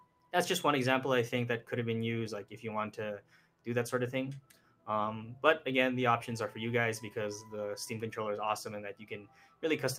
that's just one example I think that could have been used, like if you want to do that sort of thing. Um, but again, the options are for you guys because the Steam controller is awesome and that you can really customize